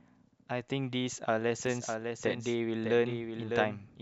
I think these are lessons that they will learn in time